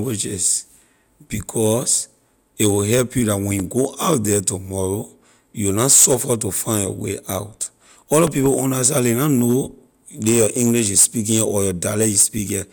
languages because a will help you la when you go out the tomorrow you will na suffer to find your way out other people on la side ley na know ley your english you speaking here or your dialect you speak here